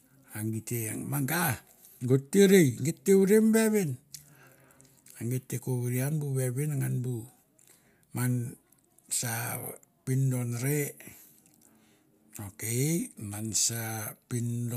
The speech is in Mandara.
a gi te eng manga gor te rei, geit te vore me vevin, a geit te ko vore an bu vevin ngan bu man sa pindon re, ok man sa pindon